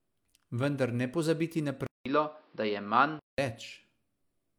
Vendar ne pozabiti na pravilo, da je manj več!